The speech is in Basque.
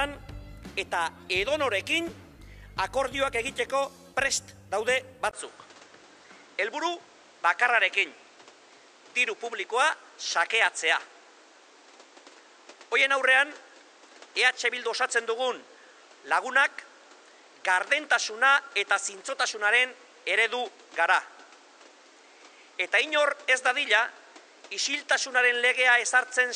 eta edonorekin akordioak egiteko prest daude batzuk. Helburu bakarrarekin, diru publikoa sakeatzea. Hoien aurrean, EH Bildu osatzen dugun lagunak, gardentasuna eta zintzotasunaren eredu gara. Eta inor ez dadila, isiltasunaren legea ezartzen